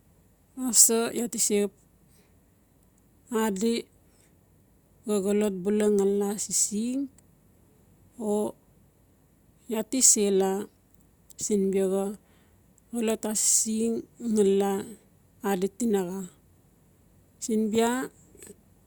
Aso laa ti sep adi xa xolot bula ngali la asising o iaa ti sela siin biaxa xolot asising adi tinaxa. Siin bia